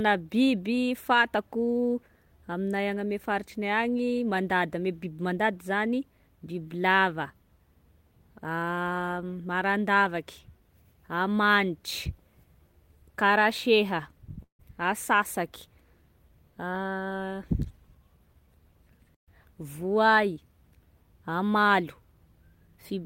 biby fantako aminay agny amin'ny faritrinay agny, mandady, biby mandady zany, bibilava, marandavaky, amanitry, karaseha, ansasaky, voay, amalo,